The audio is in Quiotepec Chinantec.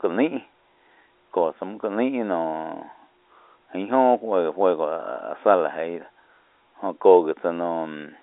cá nai, có tsá müh cá nai noh ain oh juego-juego áh-áh záh la eih jóh có gi tsá naum,